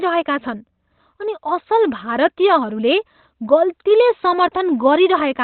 गरिरहेका छन् अनि असल भारतीयहरूले गल्तीले समर्थन गरिरहेका